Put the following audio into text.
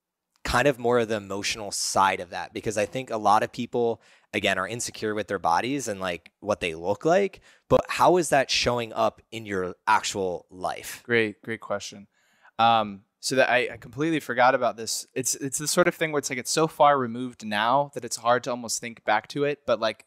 kind of more of the emotional side of that because I think a lot of people again are insecure with their bodies and like what they look like, but how is that showing up in your actual life? Great, great question. Um so that I, I, completely forgot about this. It's it's the sort of thing where it's like it's so far removed now that it's hard to almost think back to it. But like